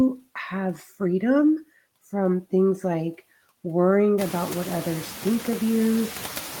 have freedom from things like worrying about what others think of you,